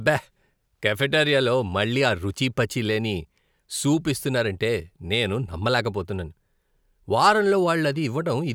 అబ్బే, కాఫెటీరియాలో మళ్ళీ ఆ రుచిపచి లేని సూప్ ఇస్తున్నారంటే నేను నమ్మలేకపోతున్నాను. వారంలో వాళ్ళు అది ఇవ్వడం